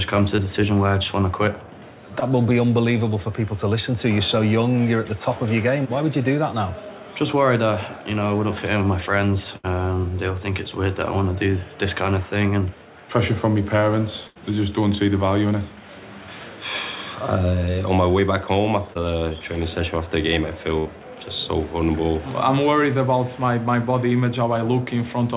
just come to a decision where I just want to quit. That will be unbelievable for people to listen to. You're so young, you're at the top of your game. Why would you do that now? Just worried that, you know, I wouldn't fit in with my friends. Um, they all think it's weird that I want to do this kind of thing. and Pressure from my parents. They just don't see the value in it. Uh, on my way back home after the training session, after the game, I feel just so vulnerable. I'm worried about my, my body image, how I look in front